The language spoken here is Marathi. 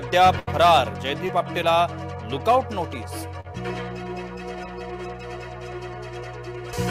अद्याप फरार जयदीप आपटेला लुकआउट नोटीस